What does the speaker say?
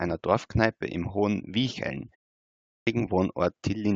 einer Dorfkneipe in Hohen Viecheln, damaligen Wohnort Till